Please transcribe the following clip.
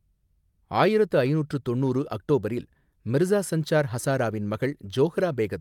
ஆயிரத்து ஐநூற்று தொண்ணூறு அக்டோபரில், மிர்சா சஞ்சார் ஹசாராவின் மகள் ஜோஹ்ரா பேகத்தை